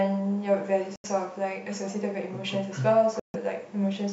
then your values is sort of like associated with your emotions as well so like emotions